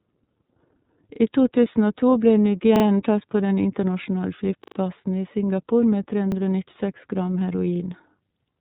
I 2002 ble Nguyen tatt på den internasjonale flyplassen i Singapore med 396 gram heroin.